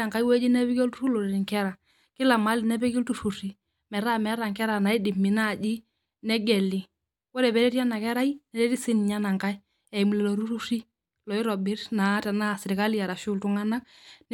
enkae woi nepiki olturrur loret inkera, kila mahali nepiki ilturrurri metaa meeta nkera naidimi naji negeli. Ore pereti enakerai, nereti sinye enankae eimu lelo turrurri loitobir naa tenaa serkali arashu iltung'anak,